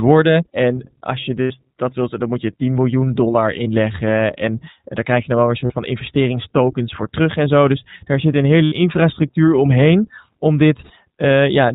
worden. En als je dus dat wilt, dan moet je 10 miljoen dollar inleggen. En daar krijg je dan wel weer een soort van investeringstokens voor terug en zo. Dus daar zit een hele infrastructuur omheen om dit eh, ja,